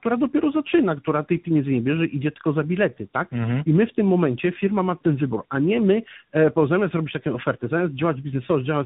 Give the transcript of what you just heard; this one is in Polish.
która dopiero zaczyna, która tej pieniędzy nie bierze, idzie tylko za bilety, tak? Mhm. I my w tym momencie, firma ma ten wybór, a nie my, e, bo zamiast robić taką ofertę, zamiast działać biznesowo, zamiast